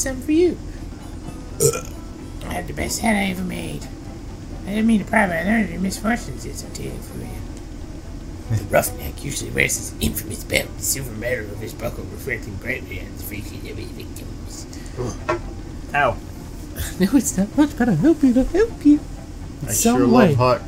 something for you. Ugh. I have the best hat I ever made. I didn't mean to pry, but I learned your misfortunes did some taking for you. The roughneck usually wears his infamous belt, the silver medal of his buckle reflecting brightly on his freaking his victims. Ow. no, it's not much, but I'll help you to help you. In I some sure way. love hot